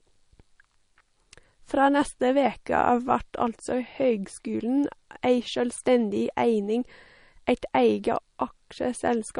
Frå neste veke av vert altså høgskulen ei sjølvstendig eining, eit eige aksjeselskap